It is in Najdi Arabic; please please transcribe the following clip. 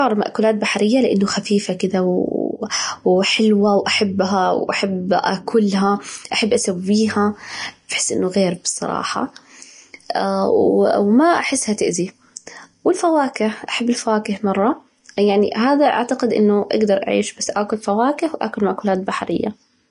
مأكولات بحرية لأنه خفيفة كده ،وحلوة ،وأحبها وأحب أكلها، أحب أسويها بحس إنه غير بصراحة، وما أحسها تأذي، والفواكه، أحب الفواكه مرة، يعني هذا أعتجد إنه أجدر أعيش بس آكل فواكه وأكل مأكولات بحرية.